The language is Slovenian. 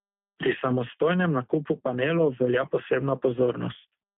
Pri samostojnem nakupu panelov velja posebna pozornost.